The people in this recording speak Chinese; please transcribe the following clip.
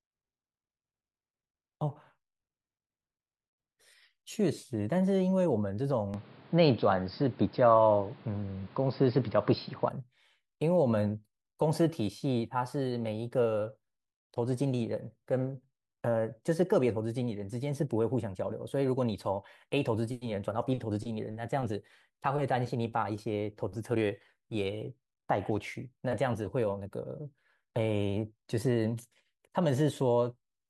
哦。确实，但是因为我们这种内转是比较，嗯，公司是比较不喜欢，因为我们公司体系它是每一个投资经理人跟呃，就是个别投资经理人之间是不会互相交流，所以如果你从 A 投资经理人转到 B 投资经理人，那这样子他会担心你把一些投资策略也带过去，那这样子会有那个，诶，就是他们是说